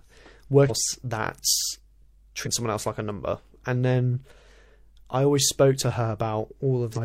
working else that's treating someone else like a number. And then I always spoke to her about all of